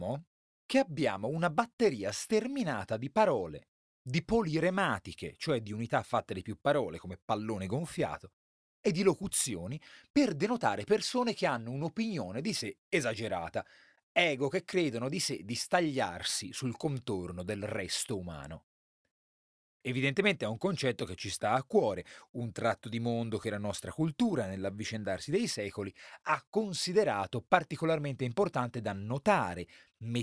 che abbiamo una batteria sterminata di parole, di polirematiche, cioè di unità fatte di più parole come pallone gonfiato, e di locuzioni per denotare persone che hanno un'opinione di sé esagerata, ego che credono di sé di stagliarsi sul contorno del resto umano. Evidentemente è un concetto che ci sta a cuore, un tratto di mondo che la nostra cultura, nell'avvicendarsi dei secoli, ha considerato particolarmente importante da notare,